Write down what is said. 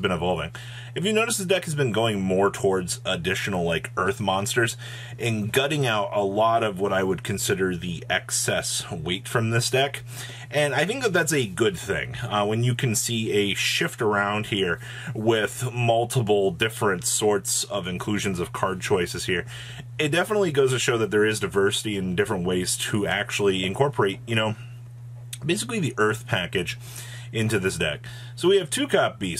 been evolving. If you notice, this deck has been going more towards additional, like, Earth monsters, and gutting out a lot of what I would consider the excess weight from this deck, and I think that that's a good thing. Uh, when you can see a shift around here with multiple different sorts of inclusions of card choices here, it definitely goes to show that there is diversity in different ways to actually incorporate, you know, basically the Earth package into this deck. So we have two copies